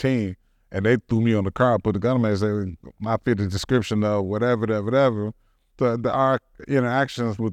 thirteen, and they threw me on the car, put the gun on me, and said my fit the description of whatever, whatever, whatever. The, the our interactions with